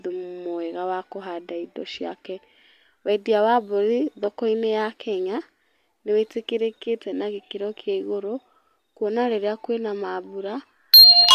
thumu mwega wa kũhanda indo ciake. Wendia wa mbũri thoko-inĩ ya kenya, nĩwĩtĩkĩrĩkĩte na gĩkĩro kĩa igũrũ, kuona rĩrĩa kwĩna mambũra,